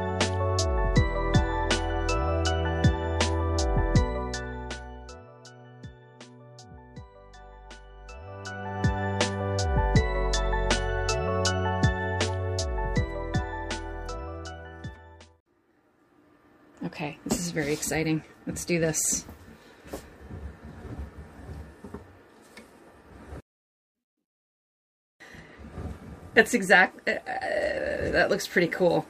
Okay, this is very exciting. Let's do this. That's exact, uh, uh, that looks pretty cool.